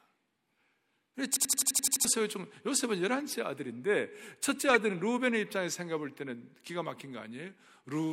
요셉에 좀, 요셉은 열한째 아들인데, 첫째 아들은 루벤의 입장에서 생각해 볼 때는 기가 막힌 거 아니에요?